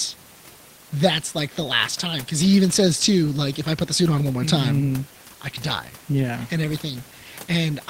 that's like the last time because he even says too, like, if I put the suit on one more time, mm-hmm. I could die. Yeah. And everything, and